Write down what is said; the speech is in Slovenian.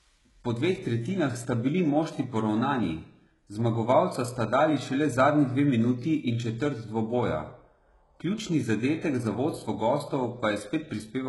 Po dveh tretjinah sta bili moštvi poravnani, zmagovalca sta dali šele zadnji dve minuti in četrt dvoboja, ključni zadetek za vodstvo gostov pa je spet prispeval